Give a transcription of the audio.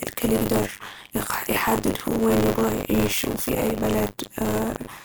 الكل يقدر يحدد هو وين يبغا يعيش وفي أي بلد